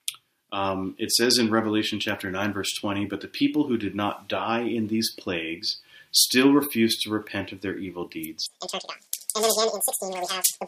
Um, it says in Revelation chapter 9, verse 20, But the people who did not die in these plagues still refused to repent of their evil deeds and turn to God. And then again in 16, where we have the